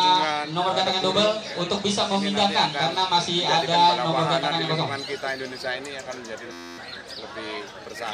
nomor gantangan eh, double untuk bisa memindahkan karena masih ada nomor gantangan yang kosong. Kita Indonesia ini akan menjadi lebih bersahaja.